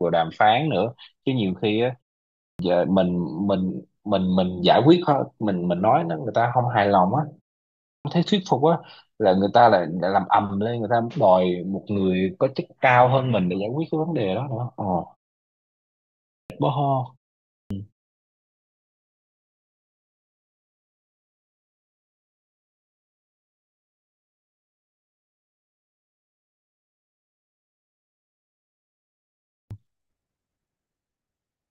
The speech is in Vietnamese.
và đàm phán nữa chứ nhiều khi á giờ mình mình mình mình giải quyết khó- mình mình nói nó người ta không hài lòng á thấy thuyết phục á là người ta lại lại làm ầm lên người ta đòi một người có chức cao hơn mình để giải quyết cái vấn đề đó nữa ờ cũng quá ho